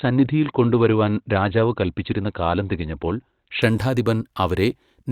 സന്നിധിയിൽ കൊണ്ടുവരുവാൻ രാജാവു കല്പിച്ചിരുന്ന കാലം തികഞ്ഞപ്പോൾ ഷണ്ഡാധിപൻ അവരെ